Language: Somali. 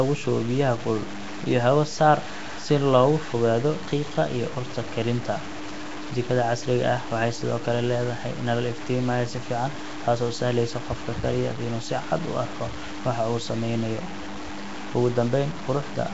lagu shubo biyaha kulul, iyo hawo-saar si looga fogaado qiiqa iyo urta karinta. Jikada casriga ah waxay sidoo kale leedahay nalal iftiimaya si fiican, taasoo u sahlaysa qofka karaya inuu si cad u arko waxa uu sameynayo. Ugu dambeyn, quruxda,